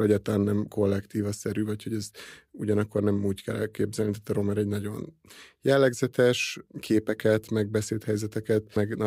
egyáltalán nem kollektív szerű, vagy hogy ez ugyanakkor nem úgy kell elképzelni, tehát a Romer egy nagyon jellegzetes képeket, meg beszédhelyzeteket, meg